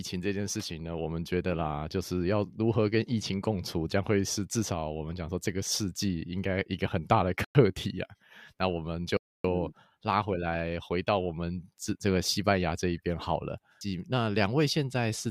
情这件事情呢，我们觉得啦，就是要如何跟疫情共处，将会是至少我们讲说，这个世纪应该一个很大的课题啊。那我们就拉回来，回到我们这这个西班牙这一边好了。那两位现在是